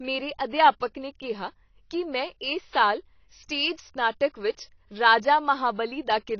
ਮੇਰੇ ਅਧਿਆਪਕ ਨੇ ਕਿਹਾ ਕੀ ਮੈਂ ਇਸ ਸਾਲ ਸਟੇਜ ਨਾਟਕ ਵਿੱਚ ਰਾਜਾ ਮਹਾਂਬਲੀ ਦਾ